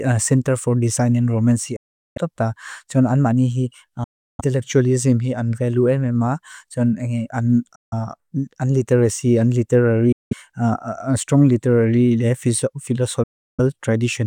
Center for Design and Romance hi topta. Tsuna ang mani hi intellectualism hi ang velu emema. Tsuna ang literacy, strong literary, philosophical tradition